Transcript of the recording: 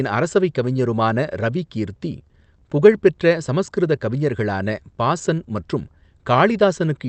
அரசவைக் கவிஞருமான ரவிகீர்த்தி, புகழ்பெற்ற சமஸ்கிருத கவிஞர்களான பாஸன் மற்றும் காளிதாசனுக்கு